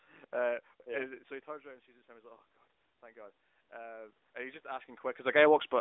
Uh, yeah. So he turns around and sees it. Sammy's like, "Oh God, thank God!" Uh, and he's just asking quick because the guy walks uh,